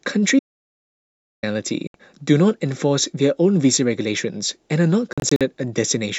countries nationality do not enforce their own visa regulations and are not considered a destination